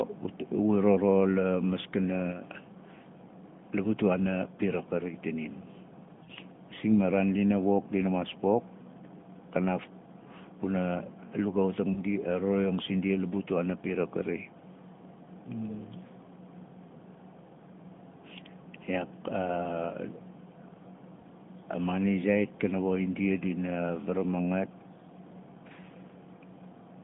o gu i roro la maskana la butuaana pira a kari tanin. Masing a raan al- wok dina maas pok kanaaf pana a lugaaut a ndia la butuaana pira yak kari iyaak aa- a- a maan zaait kana woxin ndia dina vara mangat